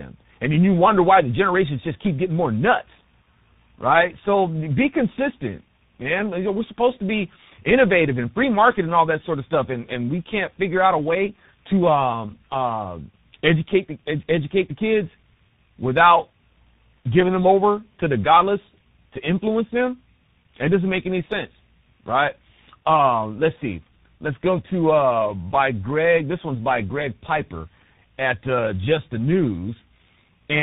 them. And then you wonder why the generations just keep getting more nuts, right? So be consistent, man. You know, we're supposed to be innovative and free market and all that sort of stuff, and, and we can't figure out a way to um, uh, educate the ed- educate the kids without giving them over to the godless to influence them. That doesn't make any sense, right? Uh, let's see. Let's go to uh, by Greg. This one's by Greg Piper at uh, Just the News.